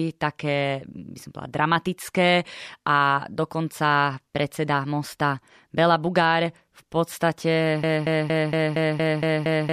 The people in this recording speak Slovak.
také, by som povedala, dramatické a dokonca predseda Mosta Bela Bugár v podstate